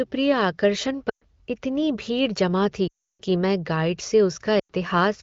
लोकप्रिय आकर्षण इतनी भीड़ जमा थी कि मैं गाइड से उसका इतिहास